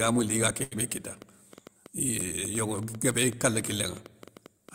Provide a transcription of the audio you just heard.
igamouli iga kébé kita, iy yogo guébé ye kale kilénŋa, alors